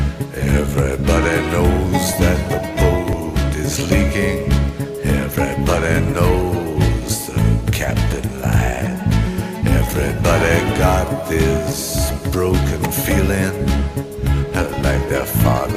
Everybody knows that the boat is leaking. Everybody knows the captain lied. Everybody got this broken feeling their father